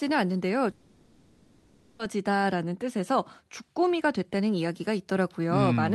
않는데요. 미끄러지다라는 뜻에서 주꾸미가 됐다는 이야기가 있더라고요. 음. 많은